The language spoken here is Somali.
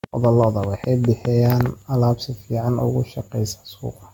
Lo'da lo'da waxay bixiyaan alaab si fiican uga shaqeysa suuqa.